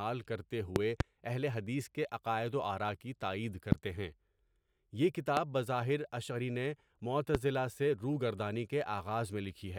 کرتے ہوئے اہل حدیث کے عقائد و آراء کی تائید کرتے ہیں، یہ کتاب بظاہر اشعری نے معتزلہ سے روگردانی کے آغاز میں لکھی